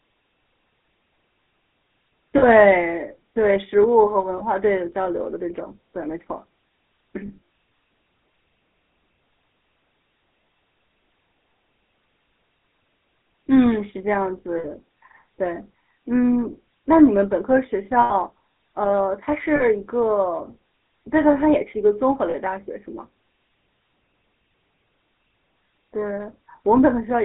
对对，食物和文化对有交流的这种，对，没错，嗯，是这样子，对，嗯，那你们本科学校，呃，它是一个，对对，它也是一个综合类大学是吗？对，我们本科学校也